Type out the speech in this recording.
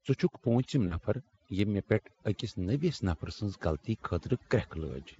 ژٕ چھُکھ پوٗنٛژم نفر ییٚمۍ مےٚ پیٹھ أکس نٔوس نفرٕ سٕنٛز غلطی خٲطرٕ کرٛیکھ لٲج۔